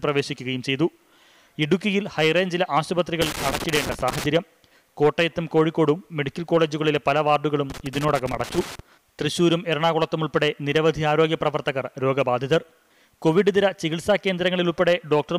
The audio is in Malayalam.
പ്രവേശിക്കുകയും ചെയ്തു ഇടുക്കിയിൽ ഹൈറേഞ്ചിലെ ആശുപത്രികൾ അടച്ചിടേണ്ട സാഹചര്യം കോട്ടയത്തും കോഴിക്കോടും മെഡിക്കൽ കോളേജുകളിലെ പല വാർഡുകളും ഇതിനോടകം അടച്ചു തൃശൂരും എറണാകുളത്തും ഉൾപ്പെടെ നിരവധി ആരോഗ്യ പ്രവർത്തകർ രോഗബാധിതർ കോവിഡ് ഇതര ചികിത്സാ കേന്ദ്രങ്ങളിൽ ഉൾപ്പെടെ ഡോക്ടർമാരും